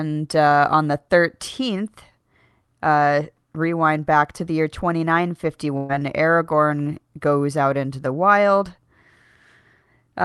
And uh, on the 13th, uh, rewind back to the year 2951, Aragorn goes out into the wild.